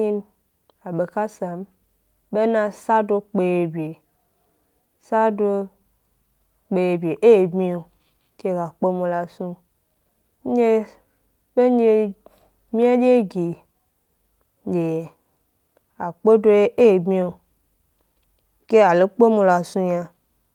m, abekasa m, bena sado kpeye bye, sa dokpeye bye e ebmyio ke ga kpe mula snu. Ndye bendye bmya dye gyi dye a kpedo ye e ebmyio ke a lo kpe mula snu yna